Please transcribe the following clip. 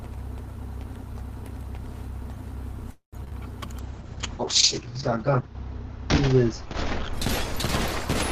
Oh shit, he's got a gun. Who is?